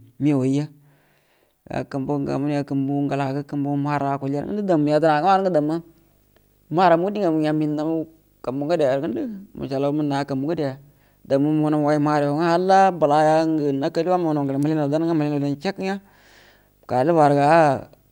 məyau ayya, ga kumbuə ngə gamənə yuo kəmbuə ngala gə kumbuə mahar gə akuə ya rə ngandə mə səalaw mənna kumbuə ngədeya, damma mumunaw way mahar yuo-ngwə, halia bəla ngwə nakalli yu mamunaw gərə mnəlie haw dangwə mhəlie dan sak ngra mhəlie naw kumbu gədeya ka ləbar ga